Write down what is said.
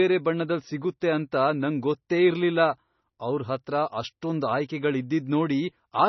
ಬಣ್ಣದಲ್ ಸಿಗುತ್ತೆ ಅಂತ ನಂಗ್ ಗೊತ್ತೇ ಇರ್ಲಿಲ್ಲ, ಅವ್ರ್ ಹತ್ರ ಅಷ್ಟೊಂದ್ ಆಯ್ಕೆಗಳ್ ಇದ್ದಿದ್ ನೋಡಿ